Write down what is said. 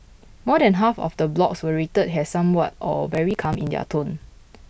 more than half of the blogs were rated as somewhat or very calm in their tone